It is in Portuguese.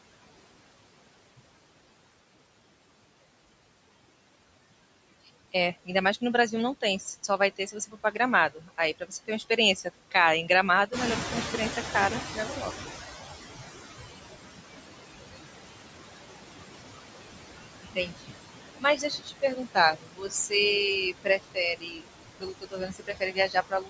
É, ainda mais que no Brasil não tem, se- só vai ter se você for para Gramado. Aí, para você ter uma experiência cara em Gramado, é melhor você ter uma experiência cara na Europa. Entendi. Mas deixa eu te perguntar, você prefere, pelo que eu tô vendo, você prefere viajar para